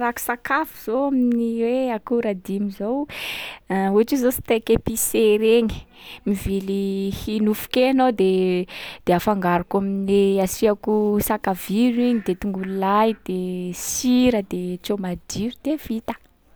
sakafo zao amin’ny hoe akora dimy zao ohatra hoe zao steak épicé regny. Mivily hi- nofokena aho de- de afangaroko am’le- asiàko sakaviro iny, de tongolo lay, de sira, de trômajiro de vita.